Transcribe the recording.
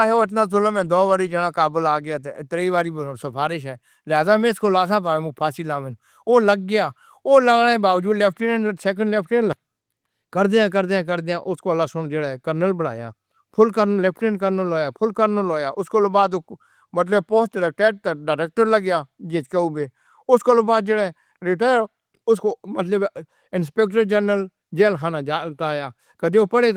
اِتنا زور دو باری قابل آ گیا تھے۔ تیری باری پر سفارش ہے، لہٰذا سکول میں پھانسی لگا۔ وو لگ گیا۔ وو لگݨے کے باوجود لیفٹیننٹ سیکنڈ لیفٹیننٹ کر دِیا۔ کر دِیا، کر دِیا۔ اُس کے بعد جو کرنل بنایا، فل لیفٹیننٹ کرنل ہے، فل کرنل ہے اُس کے بعد مطلب پوسٹ ڈائریکٹر لگ گیا۔ جسکو اُس کے بعد ریٹائر اُسکو۔ مطلب انسپکٹر جنرل جیلخانہ جاتا ہے کدیوں پڑے